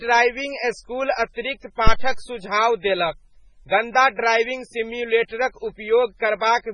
driving school अतिरिक्त पाठक सुझाव देलक, गन्दा ड्राइविंग सिम्युलेटरक उपयोग करबाक